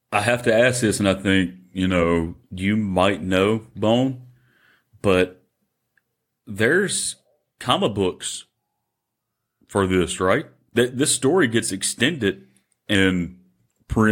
I have to ask this, and I think you know you might know Bone, but there's comic books for this, right? That this story gets extended in print